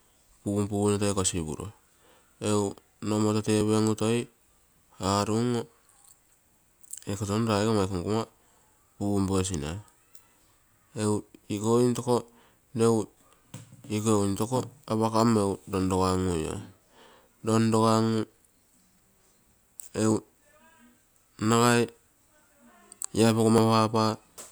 punpuguine toi kosipur, egu nomoto tepegu toi arui eiko ton rogoma nkaa punposina iko ehu intoko apakammo rongrogangui, apamo eiko nkomma punposina egu